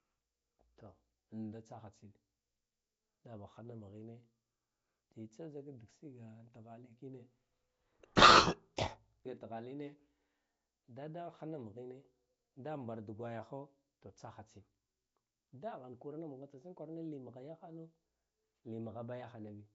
in da tsaha tsin in hinan magha in tsi tsa digsiga an tighale kine ya tighale in da dan henan magha inne ha da hinan magha in da tsaha tsin li mugha in da tsaha tsin li mugha yaha na lio megha ba yahana